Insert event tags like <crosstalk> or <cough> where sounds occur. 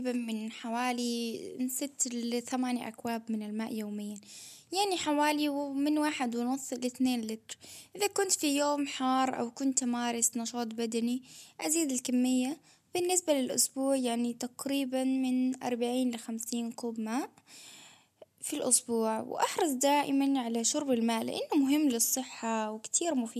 من حوالي من ست لثماني أكواب من الماء يوميا، يعني حوالي من <hesitation> واحد ونص لإتنين لتر، إذا كنت في يوم حر أو كنت أمارس نشاط بدني أزيد الكمية، بالنسبة للإسبوع يعني تقريبا من أربعين لخمسين كوب ماء في الإسبوع، وأحرص دائما على شرب الماء، لإنه مهم للصحة وكتير